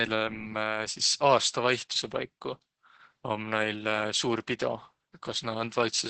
näil om sis aastavaihtusõ paiku om näil suur pido, kos nä andvaq